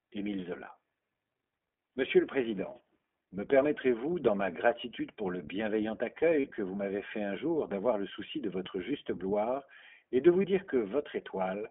Émile Zola. Monsieur le Président, me permettrez-vous, dans ma gratitude pour le bienveillant accueil que vous m'avez fait un jour, d'avoir le souci de votre juste gloire et de vous dire que votre étoile,